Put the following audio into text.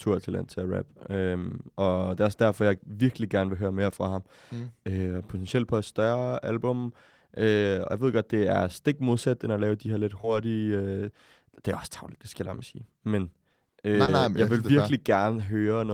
naturtalent til at rap. Øhm, og det er også derfor, jeg virkelig gerne vil høre mere fra ham. Mm. Øh, potentielt på et større album. Øh, og jeg ved godt, det er stik modsat, end at lave de her lidt hurtige... Øh, det er også tavligt, det skal jeg lade mig sige. Men, øh, nej, nej, men jeg, jeg vil virkelig gerne høre